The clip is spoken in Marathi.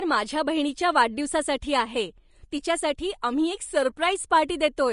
माझ्या बहिणीच्या वाढदिवसासाठी आहे. तिच्यासाठी आम्ही एक सरप्राईज पार्टी देतोय.